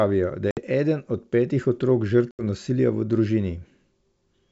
pravijo, da eden od petih otrok žrtev nasilja v družini.